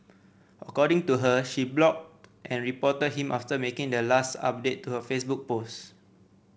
according to her she blocked and reported him after making the last update to her Facebook post